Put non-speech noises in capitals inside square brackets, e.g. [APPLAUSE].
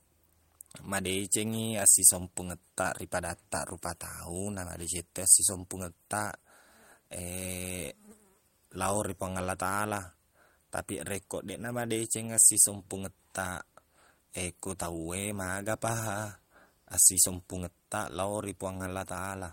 madeceng i asisempungettaq ri padattaq rupa tau, namadeceng to i asisempungettaq [HESITATION] [NOISE] lao ri puang Allah ta Allah. Tapi rekko deqna madeceng asisempungettaq ko e tau e, magapaha asisempungettaq lao ri puang Allah ta Allah.